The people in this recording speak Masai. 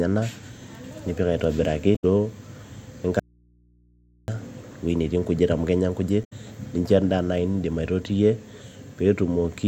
lenyenak nipik aitobiraki nisudoo ninkarraki ewueji netii inkujit amu kenya nkujit nincho endaa naaji nindim aitotiyie peetumoki